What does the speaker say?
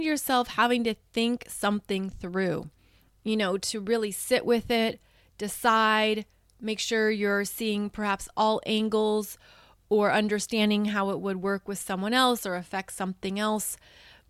yourself having to think something through, you know, to really sit with it, decide, make sure you're seeing perhaps all angles or understanding how it would work with someone else or affect something else.